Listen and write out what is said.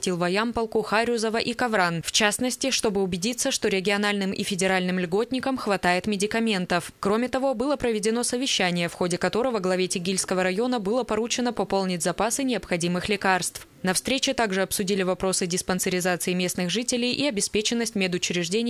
Ваямполку, Харюзова и Кавран. В частности, чтобы убедиться, что региональным и федеральным льготникам хватает медикаментов. Кроме того, было проведено совещание, в ходе которого главе Тигильского района было поручено пополнить запасы необходимых лекарств. На встрече также обсудили вопросы диспансеризации местных жителей и обеспеченность медучреждений